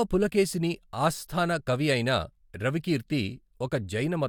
పులకేశిని ఆస్థాన కవి అయిన రవికీర్తి, ఒక జైన